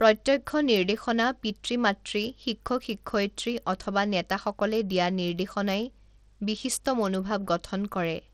প্ৰত্যক্ষ নিৰ্দেশনা পিতৃ মাতৃ শিক্ষক শিক্ষয়ত্ৰী অথবা নেতাসকলে দিয়া নিদেৰ্শনাই বিশিষ্ট মনোভাৱ গঠন কৰে।